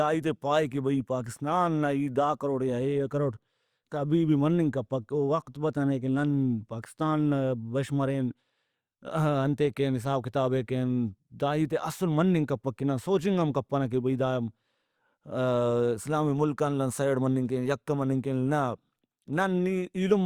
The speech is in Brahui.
داہیتے پائے کہ بھئی پاکستان ای دا کروٹ یا اے کروٹ کبھی بھی مننگ کپک او وخت بتنے کہ نن پاکستان نا بش مرین انتے کین حساب کتابے کین دا ہیتے اسُل مننگ کپک کہ نن سوچنگ ہم کپنہ کہ بھئی دا اسلامی مُلک آن نن سیڈ مننگ کین یکہ مننگ کین نہ نن نی ایلم